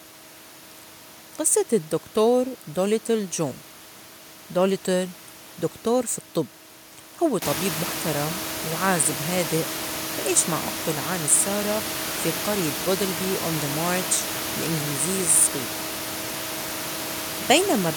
قِصّة الدّكتور دوليتل جون دوليتل دكتور في الطّب هو طبيب مُحترم وعازب هادئ بي عيش مع إختو العانس سارا في قرية بودي لبي أون ذا مارْش الإنجليزية الصغيرة، بينما